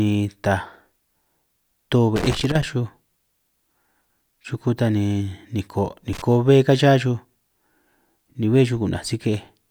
ni taj tto be'ej chiráj chuj, chuku tan ni niko' niko bbe gan chihia chuj ni be chuj ku'naj sige'ej